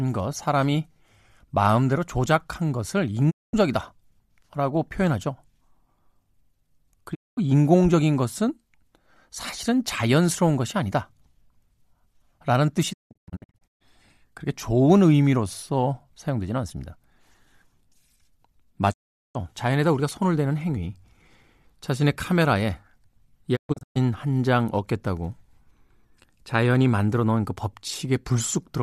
것, 사람이 마음대로 조작한 것을 인공적이다 라고 표현하죠. 그리고 인공적인 것은 사실은 자연스러운 것이 아니다 라는 뜻이 되기 때문에 그렇게 좋은 의미로서 사용되지는 않습니다. 마찬가지죠. 자연에다 우리가 손을 대는 행위. 자신의 카메라에 예쁜 사진 한 장 얻겠다고 자연이 만들어 놓은 그 법칙에 불쑥